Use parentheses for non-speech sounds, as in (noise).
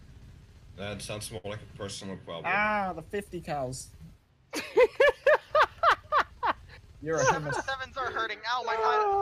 That sounds more like a personal problem. Ah, the 50 cals. (laughs) You're a sevens are hurting. Ow, my god.